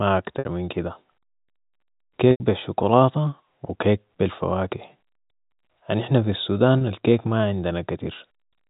ما اكتر من كدة كيك بي الشكولاته و كيك بي الفواكه انحن في السودان الكيك ما عندنا كتير